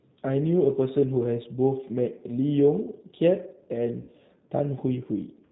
I knew A Person Who has Both Met Lee Yong Kiat and Tan Hwee Hwee